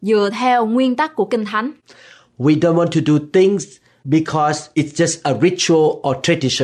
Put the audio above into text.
dựa theo nguyên tắc của Kinh Thánh. We don't want to do things because it's just a ritual or tradition